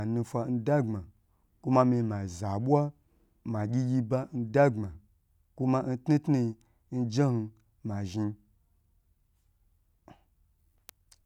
nu fa ndagbma kuma mi ma zadwa magyi gyi ndagbma kuma ntnu-tnu yi njen ma zhn